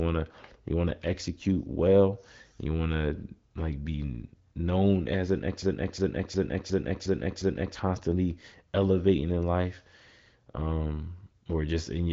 want to, you want to execute well, you want to like be known as an executor constantly elevating in life um, or just in